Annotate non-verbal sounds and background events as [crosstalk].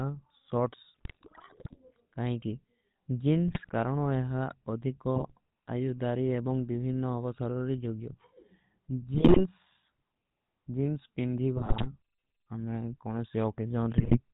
[noise] ସୌଟ୍ସ କାଈଂ କୀ। ଜୀନ୍ସ କାରଣୋଂ ଏହା ଅଧିକୋ ଆଯୁଦାରୀ ଏବଂଗ ଵିଭୀନୋଂ ହଵା। [noise] ସାଲୋରୀ ଜୋଗିଯୋଂ ଜୀନ୍ସ ପିଂଦୀ ବା ଅମେଂ କୌନୋଂ ସେ। ଅକେଜନ ରେ